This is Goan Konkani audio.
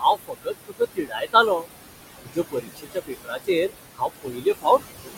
हांव फकत तुका तिडायतालों. तुज्या परीक्षेच्या पेपराचेर हांव पयले फावट खूश